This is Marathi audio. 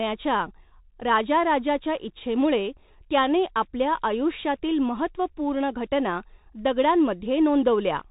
करण्याच्या राजाराजाच्या इच्छेमुळे, त्याने आपल्या आयुष्यातील महत्त्वपूर्ण घटना दगडांमध्ये नोंदवल्या.